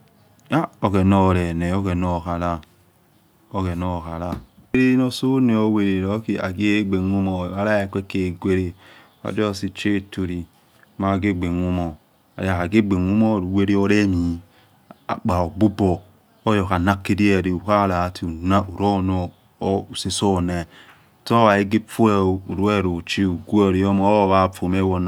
oghena olene oghena okhala oghena okhala uwelo no se ne uwele aghiogbe mumor, alalikuokheguere ah justi ehietoli maghiegbe mumoa akhaguegbe muma luwete oremie akpadobor oyakhanarkeriere luhalali y run oh or uruonali ehohaghioge fuel oh uguolo ona oyafumo